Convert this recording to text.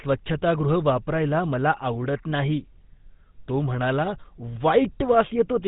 स्वच्छतागृह वापरायला मला आवडत नाही, तो म्हणाला, "वाईट वास येतो